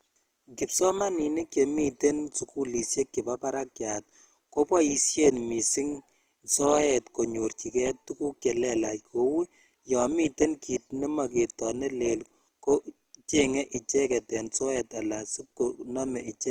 kipsomaninik chemiten sugulishek chebo barakyaat, iih koboisheen mising soeet konyorchigee tuguuk chelelach kouu yoon miteen kiit nemoe ketoo nelel kocheng'e ichegeet en soeet alaan siip konome